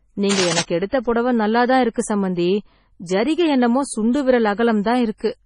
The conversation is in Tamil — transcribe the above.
நீங்க எனக்கு எடுத்த பொடவ நல்லா தான் இருக்கு சம்பந்தி, ஜரிகை என்னமோ சுண்டு விரல் அகலம் தான் இருக்கு.